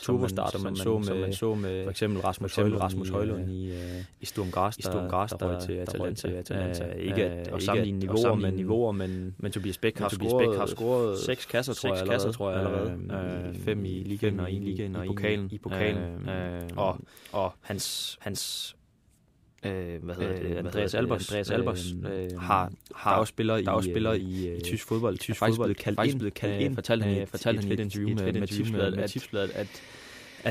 turbostart, som man, som man så med for eksempel Rasmus Højlund i... Øh, i Sturm Graz, der, der røg til Atalanta. Uh, ikke at, at sammenligne niveauer, men, men Tobias Bæk har scoret seks kasser, tror jeg allerede. Uh, i fem i ligaen og en i, i pokalen. Uh, og hans øh, hvad hedder det, Andreas Albers, øh, har, der er også spiller i, øh, i tysk fodbold, er faktisk blevet kaldt ind, øh, fortalte han i et, et fedt interview med, med Tipsbladet, at,